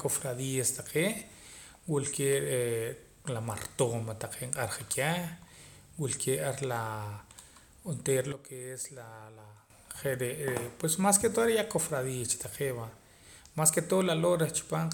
cofradias taqee' wilke'ee laa martooma taqee' nq'arja keh wilkee' ar la laa onteera lo ke es laa la je're pues mas ke todo ya cofradia cha taqee' va mas ke todo laloo' reh chipaam